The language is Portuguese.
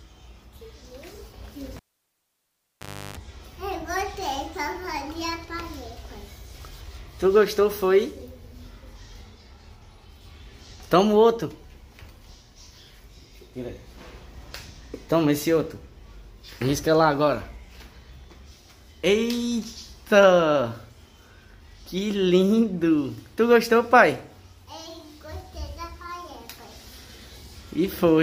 Eu gostei, só fazia paleta. Tu gostou, foi? Toma outro. Toma esse outro. Risca lá agora. Eita. Que lindo! Tu gostou, pai? gostei da paia, pai. E foi.